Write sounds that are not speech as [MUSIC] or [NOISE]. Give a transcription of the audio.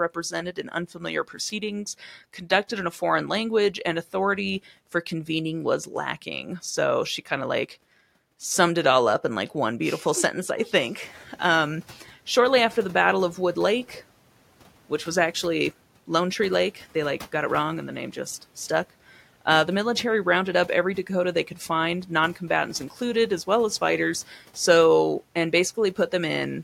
unrepresented in unfamiliar proceedings, conducted in a foreign language, and authority for convening was lacking. So she kind of like summed it all up in like one beautiful [LAUGHS] sentence, I think. Um, shortly after the Battle of Wood Lake, which was actually Lone Tree Lake. They like got it wrong and the name just stuck. Uh, the military rounded up every Dakota they could find, non combatants included, as well as fighters, so, and basically put them in